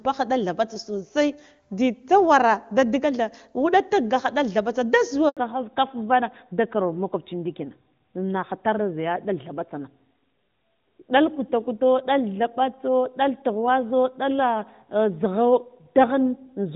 pikha ɗil dhaɓatsa sosai jzitsa wara da digaltha wuɗa tikgakha ɗal dhaɓatsa da zhuwaka kaf hana da ka ab makoci ndikina nakha tar zhiya ɗal ɗinapatha na ɗal kuto kuto dal dhaɓa tso ɗal tughwazho ɗala zhigo daghan inzhu